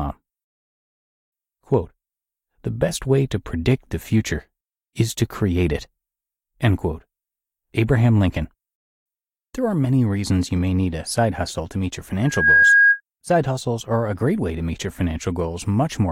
Quote, the best way to predict the future is to create it. End quote. Abraham Lincoln. There are many reasons you may need a side hustle to meet your financial goals. Side hustles are a great way to meet your financial goals much more